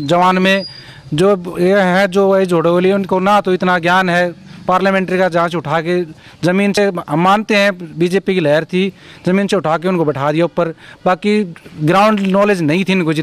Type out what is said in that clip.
जवान में जो ये हैं जो वही वाली उनको ना तो इतना ज्ञान है पार्लियामेंट्री का जांच उठा के ज़मीन से हम मानते हैं बीजेपी की लहर थी ज़मीन से उठा के उनको बैठा दिया ऊपर बाकी ग्राउंड नॉलेज नहीं थी इनको